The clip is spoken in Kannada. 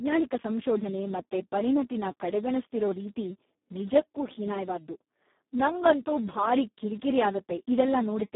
ವೈಜ್ಞಾನಿಕ ಸಂಶೋಧನೆ ಮತ್ತೆ ಪರಿಣತಿನ ಕಡೆಗಣಿಸ್ತಿರೋ ರೀತಿ ನಿಜಕ್ಕೂ ಹೀನಾಯ್ವಾದ್ದು, ನಂಗಂತೂ ಭಾರೀ ಕಿರಿಕಿರಿ ಆಗತ್ತೆ ಇದೆಲ್ಲ ನೋಡ್ತಿದ್ರೆ.